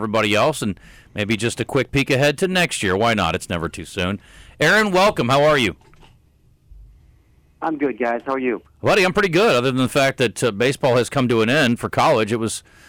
everybody else, and maybe just a quick peek ahead to next year. Why not? It's never too soon. Aaron, welcome. How are you? I'm good, guys. How are you? Buddy, I'm pretty good, other than the fact that uh, baseball has come to an end for college. It was